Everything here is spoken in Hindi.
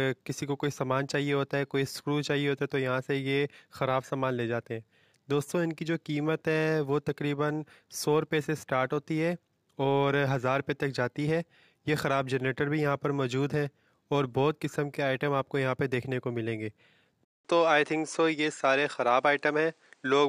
किसी को कोई सामान चाहिए होता है कोई स्क्रू चाहिए होता है तो यहाँ से ये ख़राब सामान ले जाते हैं दोस्तों इनकी जो कीमत है वो तकरीबन सौ रुपये से स्टार्ट होती है और हज़ार रुपये तक जाती है ये ख़राब जनरेटर भी यहाँ पर मौजूद हैं और बहुत किस्म के आइटम आपको यहाँ पे देखने को मिलेंगे दोस्तों आई थिंक सो ये सारे ख़राब आइटम हैं लोग